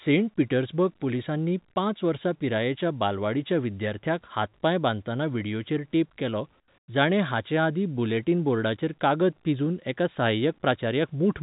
Saint Petersburg पुलिसांनी पांच वर्सां पिरायेच्या बालवाडीच्या विद्यार्थ्याक हातपांय बांदतना व्हिडियोचेर टेप केलो, जाणें हाचे आदीं बुलेटिन बोर्डाचेर कागद पिंजून एका सहाय्यक प्राचार्याक मुठ